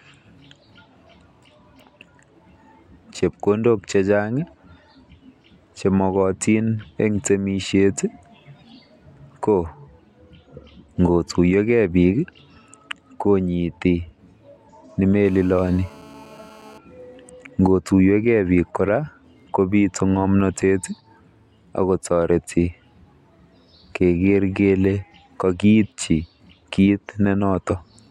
Chepkondok chechang che mokotin eng temisiet ko ngotuyokei biik konyiiti nemeliloni. Ngotuyokei biik kora kobiiitu ng'omnotet akotoreti keker kele kokiityi kiit ne noto.